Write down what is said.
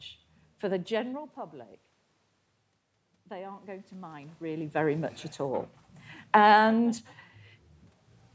for the general public, they aren't going to mind really very much at all. And